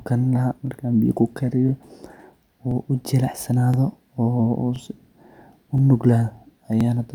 kornay. Ama haddii aad rabto in aad si qurux badan u dhigto: Markii ugu horreysay ee aan